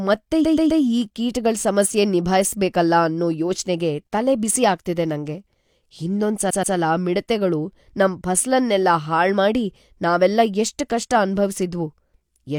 ಮತ್ತೆ ಈ ಕೀಟಗಳ್ ಸಮಸ್ಯೆನ್ ನಿಭಾಯ್ಸ್‌ಬೇಕಲ್ಲ ಅನ್ನೋ ಯೋಚ್ನೆಗೇ ತಲೆಬಿಸಿ ಆಗ್ತಿದೆ ನಂಗೆ. ಹಿಂದೊಂದ್ಸಲ ಮಿಡತೆಗಳು ನಮ್‌ ಫಸಲನ್ನೆಲ್ಲ ಹಾಳ್ಮಾಡಿ ನಾವೆಲ್ಲ ಎಷ್ಟ್‌ ಕಷ್ಟ ಅನ್ಭವಿಸಿದ್ವು,